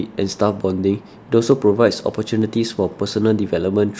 and staff bonding it also provides opportunities for personal development